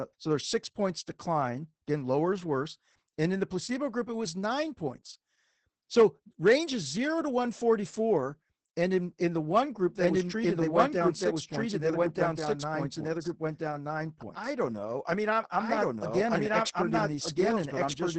so there's 6 points decline, again lower is worse. And in the placebo group it was 9 points. So range is 0 to 144 and in, in the one group that was treated, they went down six points, and the other group went down nine points. I don't know. I mean, I'm, I'm not, again, an expert in these scales, but I'm just